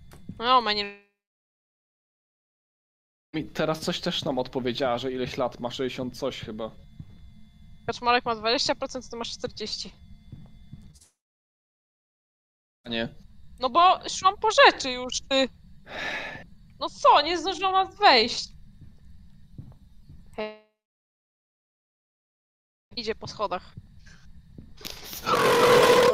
No, Menin mi teraz coś też nam odpowiedziała, że ileś lat ma 60 coś chyba. Kaczmarek ma 20%, to masz 40. Co? wanie? No bo szłam po rzeczy już, ty. No co, nie zdążyłam nas wejść. Idzie po schodach.